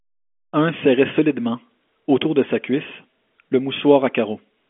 Un serrait solidement, autour de sa cuisse, le mouchoir à carreaux.